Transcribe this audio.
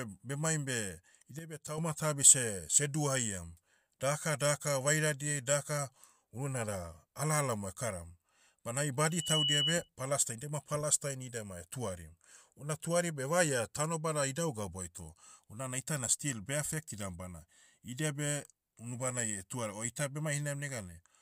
bemaim beh, idia beh tauma ta beh seh- seduhaiam. Dahaka dahaka vairadiai daka, unu nada ala ala mo ekaram. Bana hai badi taudia beh, palastain. Idiama palastain ida ma etuarim. Una tuari beh vaia tanobada idau gabuai toh, unana itana still beh afektidam bana, idia beh, unubanai tuara o ita bemai inam neganai.